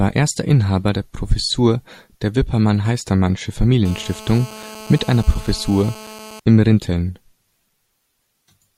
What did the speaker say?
war erster Inhaber der Professur der Wippermann-Heistermann'sche Familienstiftung mit einer Professur in Rinteln.